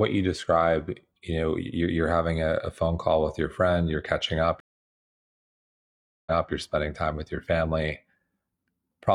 what you describe, you know, you're, you're having a, a, phone call with your friend, you're catching up, you're spending time with your family.